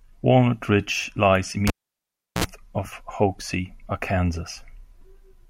Walnut Ridge lies north of Hoxie, Arkansas.